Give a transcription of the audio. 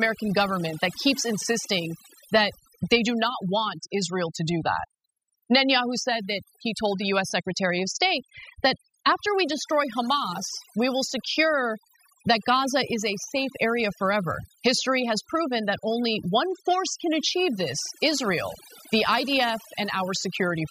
American government that keeps insisting that they do not want Israel to do that. Netanyahu said that he told the US Secretary of State that after we destroy Hamas, we will secure that Gaza is a safe area forever. History has proven that only one force can achieve this Israel the IDF, and our security